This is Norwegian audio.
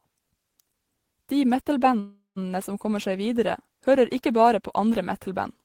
De metal-bandene som kommer seg videre, hører ikke bare på andre metal-band.